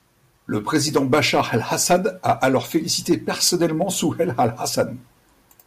Le président Bachar el-Assad a alors félicité personnellement Souheil al-Hassan.